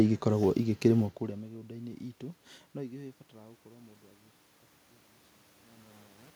igĩkoragwo igĩkĩrĩmwo kũrĩa mĩgũnda-inĩ itũ, no nĩgũbataraga mũndũ agĩgĩetha macini mwanya mwanya,